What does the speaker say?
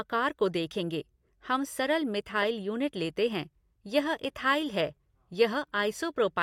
आकार को देखेंगे, हम सरल मिथाइल यूनिट लेते हैं, यह इथाइल है, यह आइसोप्रोपाइल